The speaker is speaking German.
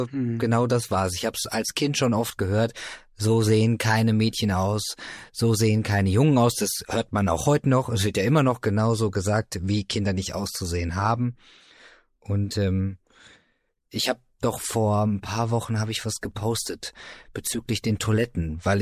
mhm. genau das war's. Ich habe es als Kind schon oft gehört. So sehen keine Mädchen aus, so sehen keine Jungen aus. Das hört man auch heute noch. Es wird ja immer noch genauso gesagt, wie Kinder nicht auszusehen haben. Und ähm, ich habe doch vor ein paar Wochen habe ich was gepostet bezüglich den Toiletten, weil